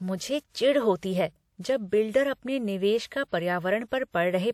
मुझे चिढ़ होती है जब बिल्डर अपने निवेश का पर्यावरण पर पड़ रहे